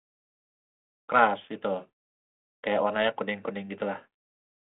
keras itu kayak warnanya kuning kuning gitulah